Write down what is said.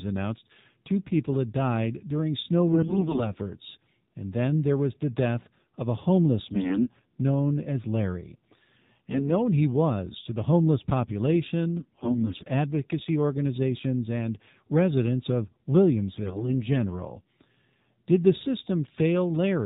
announced two people had died during snow removal efforts. And then there was the death of a homeless man known as Larry. And known he was to the homeless population, homeless advocacy organizations, and residents of Williamsville in general. Did the system fail Larry?